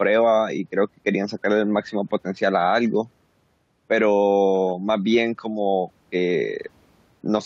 prueba y creo que querían sacarle el máximo potencial a algo, pero más bien como que no